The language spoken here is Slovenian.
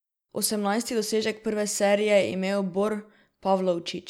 Osemnajsti dosežek prve serije je imel Bor Pavlovčič.